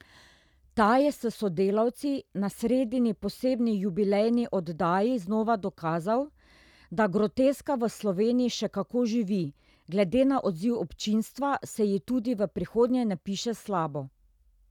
Ta je s sodelavci na sredini posebni jubilejni oddaji znova dokazal, da groteska v Sloveniji še kako živi, glede na odziv občinstva, se ji tudi v prihodnje ne piše slabo.